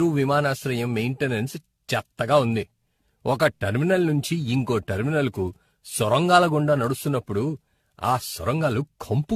విమానాశ్రయం మెయింటెనెన్స్ చెత్తగా ఉంది. ఒక టెర్మినల్ నుంచి ఇంకో టెర్మినల్కు సొరంగాల గుండా నడుస్తున్నప్పుడు, ఆ సొరంగాలు కంపు